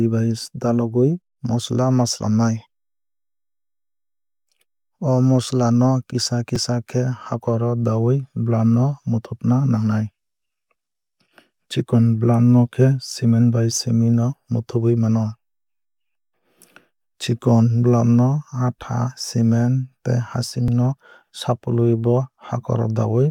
bai dalogwui mosola ma swlamnai. O mosola no kisa kisa khe hakor o dawui bwlam no muthupna nangnai. Chiokn bwlam no khe cement bai simi no muthubwui mano. Chikon bwlam no atha cement tei haching no sapulwui bo hakor o dawui